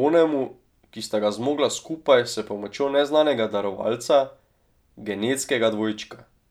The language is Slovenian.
Onemu, ki sta ga zmogla skupaj, s pomočjo neznanega darovalca, genetskega dvojčka.